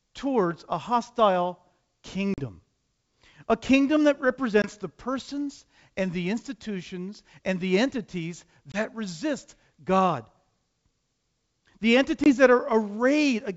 towards a hostile kingdom. A kingdom that represents the persons and the institutions and the entities that resist God the entities that are arrayed